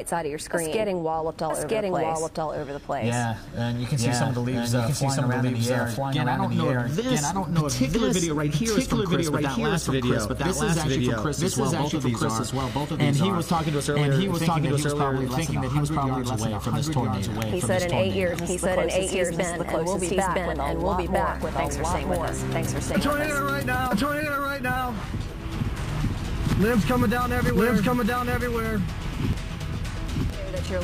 side of your screen. Just getting walloped all over the place. Yeah, and you can see some of the leaves uh, flying around in the air. Again, I don't know if this particular video right here is from Chris, but that last video, this is actually from Chris as well. Both of these are. And he was talking to us earlier thinking that he was probably less than 100 yards away from this tornado. He said in eight years, this is the closest he's been, and we'll be back with a lot more. Thanks for staying with us. A tornado right now. Limbs coming down everywhere